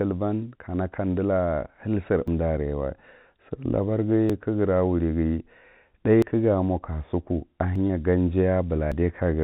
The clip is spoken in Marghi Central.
kulban kana kamdi la hel sir umda yawa sir labar ghi ka ghira wun ghi tha kaya mo kasuku a henya gan jay abuja ɗaika